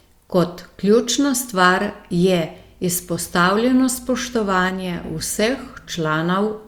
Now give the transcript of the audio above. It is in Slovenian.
Kot ključna stvar je izpostavljeno spoštovanje vseh članov